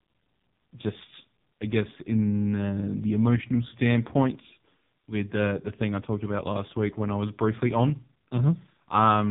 just I guess in the, the emotional standpoint with the the thing I talked about last week when I was briefly on. Mm-hmm. Um,